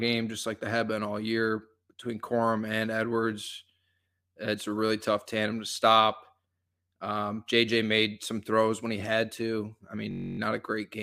game, just like they have been all year between Corum and Edwards. It's a really tough tandem to stop. Um, JJ made some throws when he had to. I mean, not a great